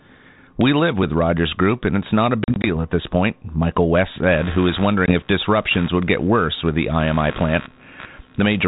We live with Rogers Group, and it's not a big deal at this point, Michael West said, who is wondering if disruptions would get worse with the IMI plant. The major